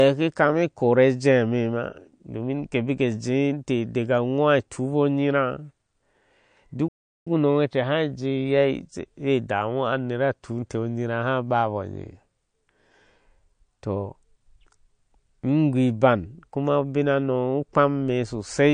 ke kami kori a jeeh eme ma domin inteh ke bioke jeeh deka ŋwa ke tuhbo onyirah du inmywe teh ke shi hai jeyil iyei sha danu a nera tuk umbooh oyira aha baaboo enyeh. toh ingoh iban kuma ubiŋ hano u ksn ime sosai.